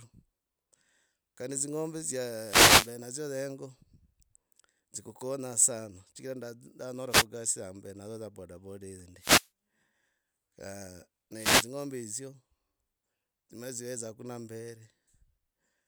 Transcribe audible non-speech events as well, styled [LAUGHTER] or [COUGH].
kandi dzingombe dziya. dziya mbe nadzyo henga. Tsukukanyasana. chigira ndanyoreko kugasi yambe nadzayo polepole ndi. [HESITATION] [HESITATION] dzingombe dzeyaozako dzimara